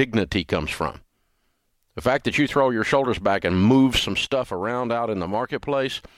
dignity comes from. The fact that you throw your shoulders back and move some stuff around out in the marketplace –